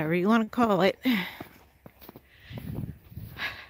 you want to call it.